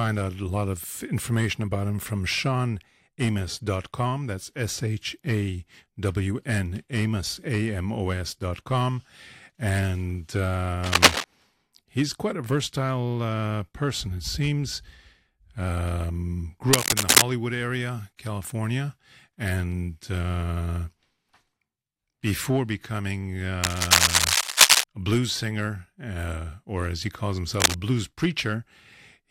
find out a lot of information about him from shawnamos.com. That's S H A W N, Amos, A M O S.com. And um, he's quite a versatile uh, person, it seems. Um, grew up in the Hollywood area, California, and. Uh, before becoming uh, a blues singer, uh, or as he calls himself, a blues preacher,